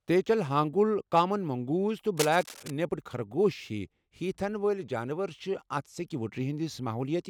تیچل حانگل ,common mongoose, تہٕ black naped خرگوش ہِوی ہی تھن وٲلہِ جانور چھِ اتھ سیٚکہِ وٕڈرِ ہٕنٛدِس ماحولٲاتی